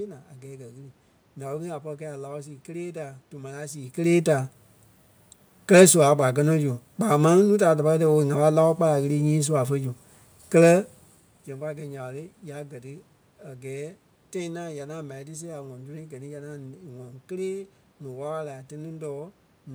naa a gɛɛ gɛ́ ɣili. Ǹao ŋí a pɔri kɛi a láo sii kélee da tuma laa sii kélee da kɛlɛ sua a pai kɛ̀ nɔ zu kpaa máŋ núu da da pâi díyɛ owei ŋa pai láo kpala ɣili nyii sua fé zu. Kɛ́lɛ zɛŋ kwa gɛi nya ɓa le, ya gɛ́ ti a gɛɛ tãi ŋaŋ ya ŋaŋ m̀á ti siɣe a ŋ̀ɔŋ túli gɛ ni ya ŋaŋ ŋɔŋ kelee wɔ̀ wála-wala laa téniŋ tɔɔ